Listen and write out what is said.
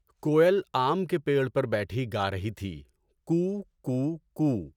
کوئل آم کے پیڑ پر بیٹھی گارہی تھی کوٗ، کوٗ، کوٗ۔